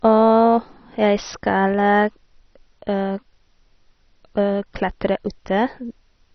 Og jeg skal klatre ute